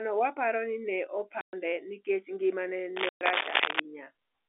waparo ni ne opande nikech ngimane ne rach ahinya. '